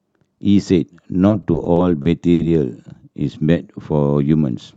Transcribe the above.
he said not to all bacteria is mad for humans